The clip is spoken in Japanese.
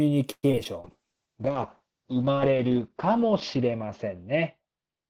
ュニケーションが生まれるかもしれませんね。